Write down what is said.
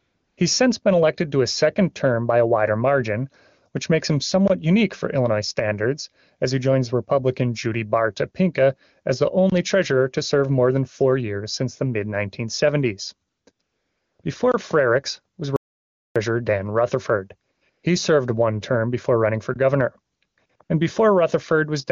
He's since been elected to a second term by a wider margin, which makes him somewhat unique for Illinois standards, as he joins Republican Judy Baar Topinka as the only treasurer to serve more than four years since the mid 1970s. Before Frerichs was Treasurer Dan Rutherford. He served one term before running for governor. And before Rutherford was